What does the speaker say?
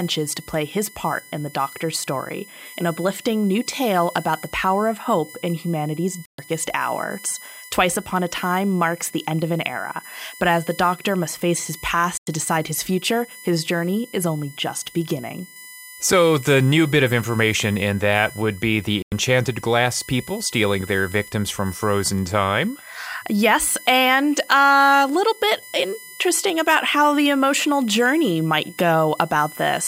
trenches to play his part in the doctor's story, an uplifting new tale about the power of hope in humanity's darkest hours. Twice Upon a Time marks the end of an era, but as the doctor must face his past to decide his future, his journey is only just beginning. So, the new bit of information in that would be the enchanted glass people stealing their victims from frozen time. Yes, and a little bit interesting about how the emotional journey might go about this.